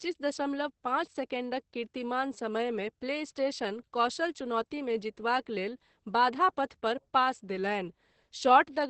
दशमलव पाँच सेकण्डक कीर्तिमान समयमे प्लेस्टेशन कौशल चुनौतीमे जीतबाक लेल बाधा पथ पर पास देलनि, शॉट